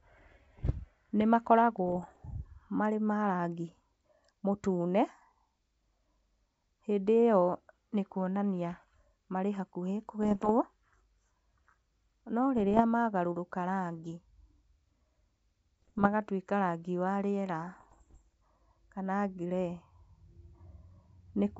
nĩmakoragwo marĩ marangi mũtune, hĩndĩ ĩyo nĩ kuonania marĩ hakuhĩ kũgethwo, no rĩrĩa magarũrũka rangi matuĩka marĩera, kana grey, nĩ